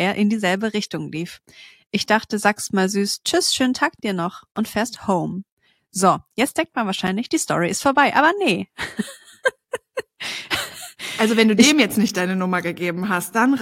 er in dieselbe Richtung lief. Ich dachte, sag's mal süß, tschüss, schönen Tag dir noch und fährst home. So, jetzt denkt man wahrscheinlich, die Story ist vorbei, aber nee. Also wenn du ich, dem jetzt nicht deine Nummer gegeben hast, dann